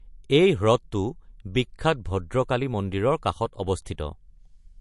এই হ্ৰদটো বিখ্যাত ভদ্ৰকালী মন্দিৰৰ কাষত অৱস্থিত।